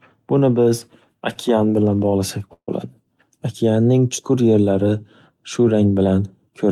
Uni biz okean bilan bog‘lasak bo‘ladi. Okeanning chuqur yerlari shu rang bilan